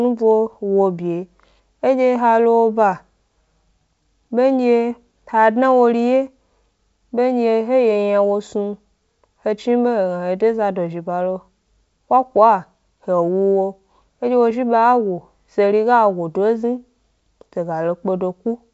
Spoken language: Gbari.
nubo wo bye, edye ha lo wo ba, bendye ha dna wo 'ri wye, bendye he ye m yna wo snu he chnibe he gna dye he de zado zhi ba lo, kokwa he wu wo, edye wo ga zhi ba go se 'ri ga zhi ba godoyi ezni, se ga lo kpe do ku.